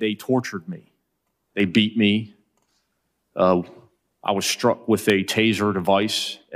They tortured me. They beat me. Uh, I was struck with a taser device